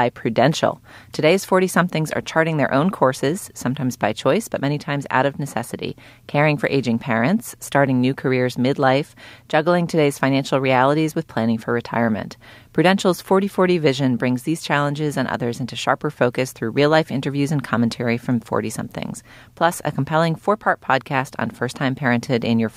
Prudential. Today's 40 somethings are charting their own courses, sometimes by choice, but many times out of necessity, caring for aging parents, starting new careers midlife, juggling today's financial realities with planning for retirement. Prudential's 4040 vision brings these challenges and others into sharper focus through real life interviews and commentary from 40 somethings, plus a compelling four part podcast on first time parenthood in your